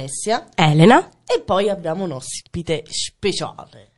Alessia, Elena e poi abbiamo un ospite speciale.